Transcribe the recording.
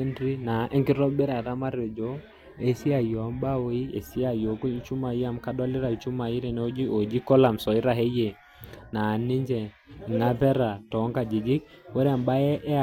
carpentry ashua enkitobirata esiai oombaoi esiai oolchumai amu kadolita lchumai tenewueji ooji columns oitasheyie naa ninche ngapeta too nkajijik ore embae